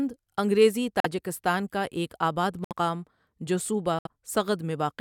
انگریزی تاجکستان کا ایک آباد مقام جو صوبہ سغد میں واقع